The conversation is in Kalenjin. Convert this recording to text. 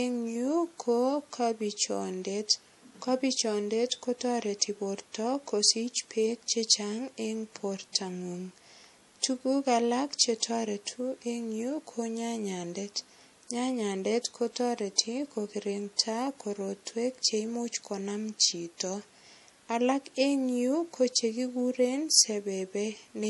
eng yu ko kapichondet. Kapichondet kotoreti borto kosich beek che chang en bortangung. Tuguk alak che toretu eng yu ko nyanyandet. Nyanyandet kotoreti ko kirinda korotwek che imuch konam chito. Alak en yu ko che kikuren sepepe